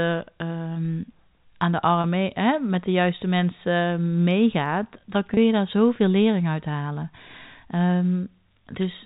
ehm, aan de arm mee, hè, met de juiste mensen meegaat, dan kun je daar zoveel lering uit halen. dus